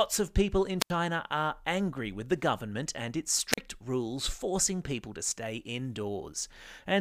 Lots of people in China are angry with the government and its strict rules forcing people to stay indoors. And